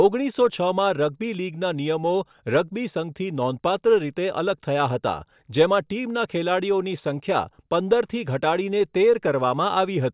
ઓગણીસસો છમાં રગ્બી લીગના નિયમો રગ્બી સંઘથી નોંધપાત્ર રીતે અલગ થયા હતા, જેમાં ટીમના ખેલાડીઓની સંખ્યા પંદરથી ઘટાડીને તેર કરવામાં આવી